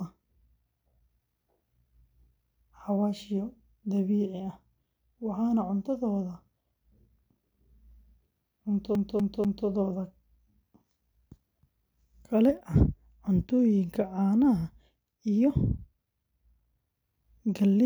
ah xawaashyo dabiici ah, waxaana cuntadooda kale oo ah maraq laga sameeyo lafaha lo’da, oo ah hilib si gaar ah loo diyaariyay, iyo cuntooyinka caanaha iyo galleyda